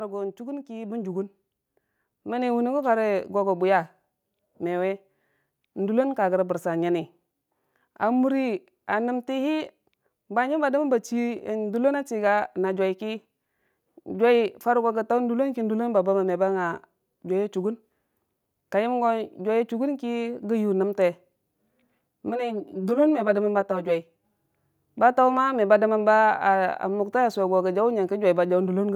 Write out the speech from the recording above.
go chugən ki bən jurgən, manni wunne gə fare go gə bwiya mewe. Dəllon ka rə bɨrsan nyani, amuri a namtihi, bahanjim ba dəmən achi, N'dəllon a chiga na jwai ki, jwai bə fau gona gə tau dəllonki dəllon ba bəmmən, meba nga jaiya chugən. Ka yəmgo jwai a chugənki gə yuu namte, mənni dəllon me ba dəmən a tau jwai, ba tau mə ba dəman a mugte a jau nyənin jwai ba juu dəllon